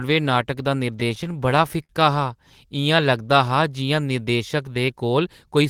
नाटक दा निर्देशन बड़ा फिक्का हा। इʼयां लगदा हा जिʼयां निर्देशक दे कोल कोई